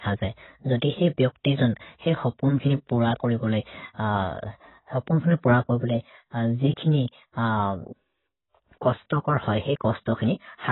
जते। जते हेइ बिअक्तिर् जने हेइ हपुन्तु पुर कोरि बोले जिखिनि कस्तकर् है हेइ कस्तखिनि